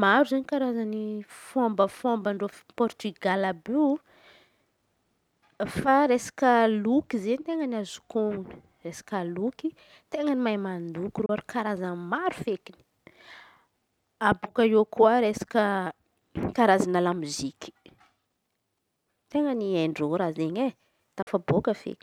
Maro izen̈y karaza fombafomban-dreo Portigaly àby io fa resaka loky zay ten̈a azoko ononô resaky loky ten̈a mahay mandoky reo sady ten̈a Karazan̈y maro feky. Abôaka eo koa resaka karaza lamoziky ten̈a miain-dreo raha in̈y e tafabôaka feky.